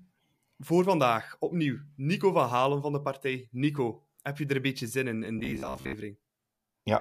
voor vandaag opnieuw Nico van Halen van de partij. Nico, heb je er een beetje zin in, in deze aflevering? Ja,